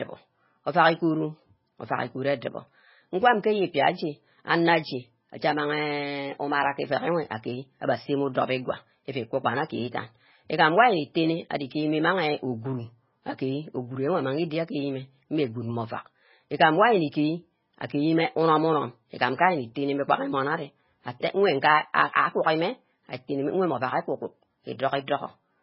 ovack igod oh ovack ogod edubopr ngwam ke eyibia age anor aje jamagi umara ke iveck enwe agear abbe aseh idobbi igwa, ifu kubag nna agear idan, igam wor ari nnitene, arigear mme imangeh uguru agee, uguru wor amang ibia agear mmeh mmeh god mmeh ovack igam wor ari nni gear. Agear mmeh unom-unom igam gba ari nni tene mmeh gba ke emon areh atte nweh nga ah guhe mmeh attene mme nwor mmeh ovack agu-gug, idugu-gughor